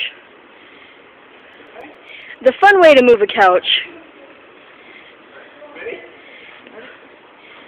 The fun way to move a couch.